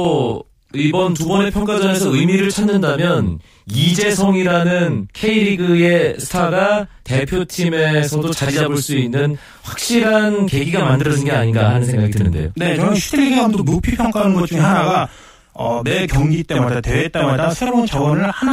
이번 두 번의 평가전에서 의미를 찾는다면 이재성이라는 K리그의 스타가 대표팀에서도 자리 잡을 수 있는 확실한 계기가 만들어진 게 아닌가 하는 생각이 드는데요. 네, 저는 슈틸리케 감독 높이 평가하는 것 중에 하나가 어, 매 경기 때마다 대회 때마다 새로운 자원을